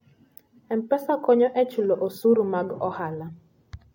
M-Pesa konyo e chulo osuru mag ohala.